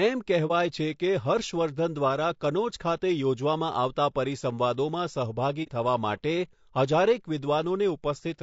એમ કહેવાય છે કે હર્ષવર્ધન દ્વારા કન્નૌજ ખાતે યોજવામાં આવતા પરીસંવાદોમાં સહભાગી થવા માટે હજારેક વિદ્વાનોને ઉપસ્થિત